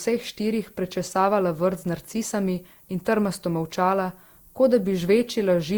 vseh štirih prečesavala vrt z narcisami in trmasto molčala, kot da bi žvečila